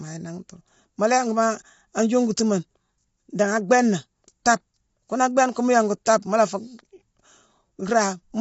nangh nthook-mu la yongumi an yongutuma, nangha ak bhééna, taape. Ghuna ak bhééne kune mu yongu taape, mu la fuu-raame mu